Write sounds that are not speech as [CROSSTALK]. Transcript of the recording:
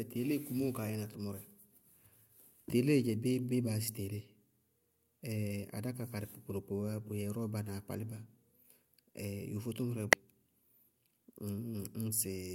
teelée kumóoó kaá yɛna tʋmʋrɛ. Teelée dzɛ béé baá yá sɩ teelée? [HESITATION] adákaá karɩ kpokporokpoó wá, bʋyɛ rɔɔba na akpálíbá [HESITATION] yofó tʋmʋrɛɛ ñŋ ñŋsɩ